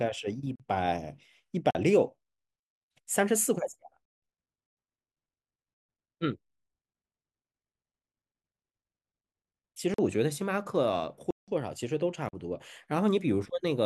概是一百一百六，三十四块钱。嗯，其实我觉得星巴克或或少其实都差不多。然后你比如说那